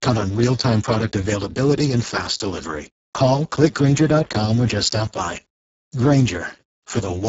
Count on real time product availability and fast delivery. Call clickgrainger.com or just stop by. Grainger for the